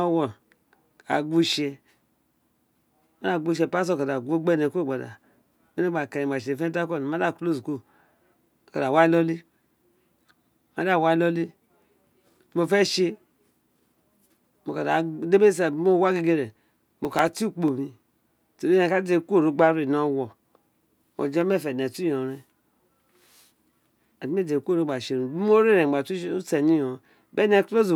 ọwọwọ gba gu wo itse mo ma o da gu wo itse me da gu no go ene gba da kọ erin okuro ene wa re e̱ne̱ ka da wa ni iloli tr mo fe tsl ee mo ma da bi mo wa gege wo ka da tun ukpo ro te ri ẹnẹ ma keworo gba re ni owowo ughajo meefa ene tu wi iyon ren ren dr mo tete kuworo gha tse irun di mo re ren gba to usen ni yon dr énè kel wiyon